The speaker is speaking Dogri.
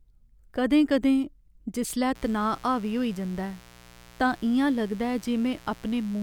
कदें कदें, जिसलै तनाऽ हावी होई जंदा ऐ, तां इ'यां लगदा ऐ जे में अपने